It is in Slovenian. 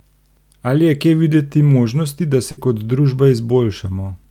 Ali je kje videti možnosti, da se kot družba izboljšamo?